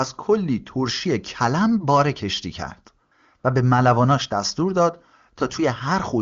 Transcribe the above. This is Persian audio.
پس کلی ترشی کلم بار کشتی کرد و به ملواناش دستور داد تا توی هر